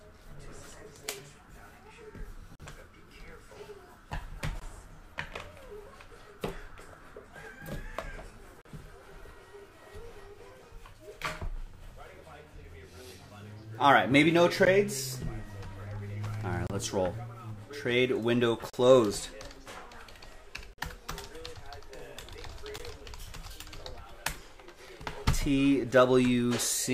All right, maybe no trades. All right, let's roll. Trade window closed. TWC.